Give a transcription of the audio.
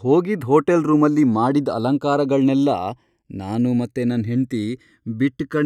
ಹೋಗಿದ್ ಹೋಟೆಲ್ ರೂಮಲ್ಲಿ ಮಾಡಿದ್ದ್ ಅಲಂಕಾರಗಳ್ನೆಲ್ಲ ನಾನು ಮತ್ತೆ ನನ್ ಹೆಂಡ್ತಿ ಬಿಟ್ ಕಣ್